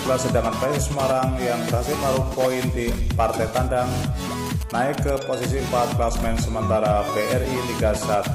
ke-11 sedangkan PS Semarang yang berhasil menaruh poin di partai tandang naik ke posisi 4 klasmen sementara BRI Liga 1.